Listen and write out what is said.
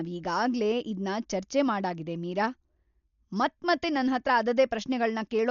ನಾವೀಗಾಗ್ಲೇ ಇದ್ನ ಚರ್ಚೆ ಮಾಡಾಗಿದೆ, ಮೀರಾ! ಮತ್ಮತ್ತೆ ನನ್ಹತ್ರ ಅದದೇ ಪ್ರಶ್ನೆಗಳ್ನ ಕೇಳೋದ್‌